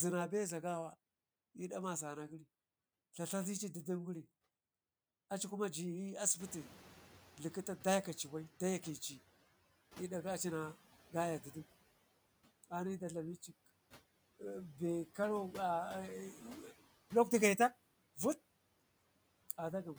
digzena beza gawa idak masana gəri haa haadici didim gəri acikuma ji i'asibiti likita dakaci bai da ye kənci i'dak acina, gaya didimani da dlamici luktu getak vid a dagamu